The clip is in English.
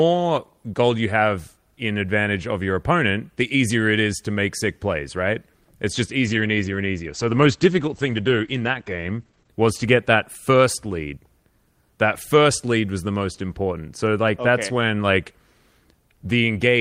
more gold you have in advantage of your opponent, the easier it is to make sick plays, right? It's just easier and easier and easier. So the most difficult thing to do in that game was to get that first lead. That first lead was the most important. So like okay. that's when like the